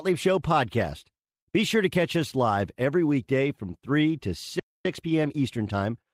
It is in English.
Gottlieb Show podcast. Be sure to catch us live every weekday from 3 to 6 p.m. Eastern Time. That's